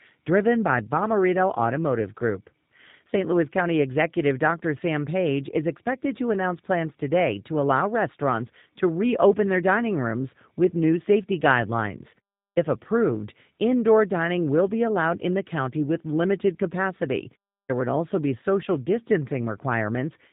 driven by Bommarito Automotive Group. St. Louis County Executive Dr. Sam Page is expected to announce plans today to allow restaurants to reopen their dining rooms with new safety guidelines. If approved, indoor dining will be allowed in the county with limited capacity. There would also be social distancing requirements